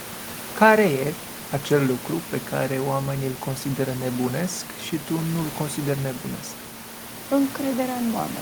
Care e acel lucru pe care oamenii îl consideră nebunesc și tu nu îl consideri nebunesc? Încrederea în oameni.